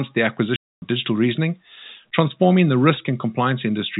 the acquisition Digital Reasoning, transforming the risk and compliance industry